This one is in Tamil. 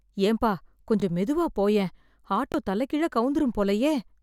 ஏன்பா, கொஞ்சம் மெதுவா போயேன், ஆட்டோ தலைகீழா கவுந்துரும் போலயே.